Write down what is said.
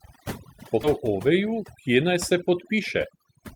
Pokazal Oveju, kje naj se podpiše.